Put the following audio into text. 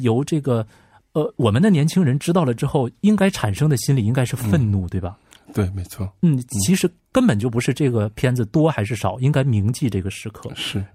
由这个呃我们的年轻人知道了之后，应该产生的心理应该是愤怒，对吧？对，没错。嗯，其实根本就不是这个片子多还是少，应该铭记这个时刻。是，